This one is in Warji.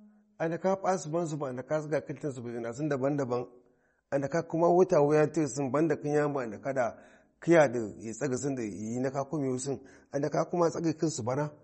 a ndaka pa suban suba a ndaka tsiga khin lthin subu vinasi daban daban a ndaka khiya wayani tighisin banda khin yani bu a ndaka da khiya di ghi tsaghisin ghi hyi ndaka kumiyusin a ndaka kuma tsaghi khin subana